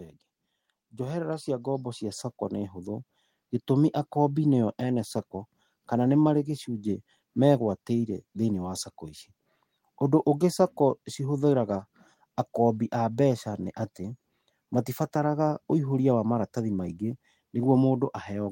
bengi. Njoherera cia ngombo cia SACCO nĩ hũthũ gĩtũmi akombi nĩo ene SACCO kana nĩ marĩ gĩcunjĩ megwatĩire thĩiniĩ wa SACCO ici ũndũ ũngĩ SACCO cihũthĩraga akombi a mbeca nĩ atĩ matibataraga wĩihũrĩa wa maratathi maingĩ nĩgũo mũndũ aheo